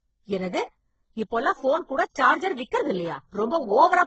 என்னது! இப்போல்லாம் போன் கூட சார்ஜர் விக்குறதில்லையா? ரொம்ப ஓவராப்